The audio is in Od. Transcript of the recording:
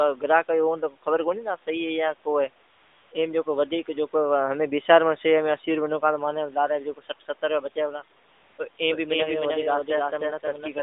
گراھک آوی ا ون خبر کونی سھی ھی یا کو ھی۔ ایم جکو ودھیک جکو ھی بیساں رپنیاڑی شی اسی رپیم ڈئوں۔ کاں تو لاری سٹھ ستر رپیا بچی پلا۔ ایم منکھ آھسی آھستی ترقی